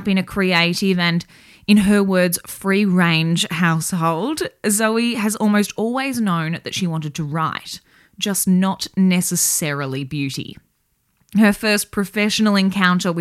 in a creative and, in her words, free range household, Zoe has almost always known that she wanted to write, just not necessarily beauty. Her first professional encounter with